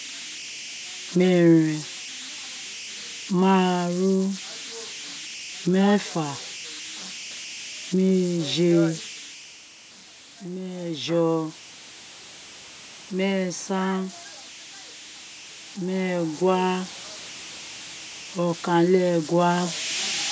meẹrẹn máàru meefa méèje meejọ meẹsan meẹgua okan-le-ẹgua